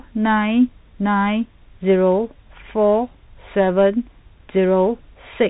nine nine Zero four seven Zero six